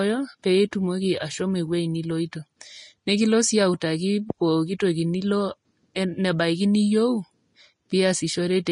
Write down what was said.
pee itumoki ashomo ewueji niloito nekilo sii autaki pokitoki nilo enebaiki niyieu piasishore